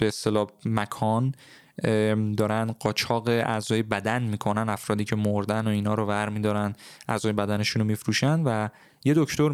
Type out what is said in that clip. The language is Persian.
به اصطلاح مکان دارن قاچاق اعضای بدن میکنن افرادی که مردن و اینا رو ور میدارن اعضای بدنشون رو میفروشن و یه دکتر